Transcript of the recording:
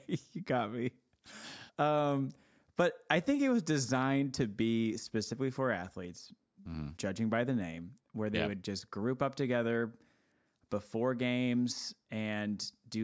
you got me. um, but I think it was designed to be specifically for athletes, mm-hmm. judging by the name, where they yep. would just group up together before games and do